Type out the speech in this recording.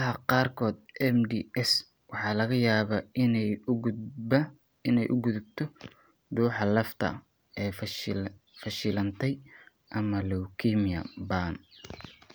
qaarkood, MDS waxa laga yaabaa inay u gudubto dhuuxa lafta oo fashilantay ama leukemia ba'an.